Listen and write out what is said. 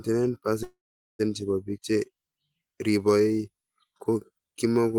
29% chepo pik che ripaei ko